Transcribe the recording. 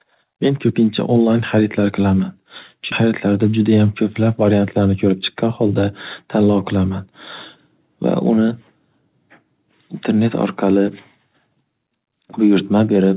Men ko’pincha onlayn haridlar qilaman. haridlarda judayam ko’plab variantlarni ko’rib chiqqan holda tanlov qilaman. Va uni internet orqali buyurtma berib,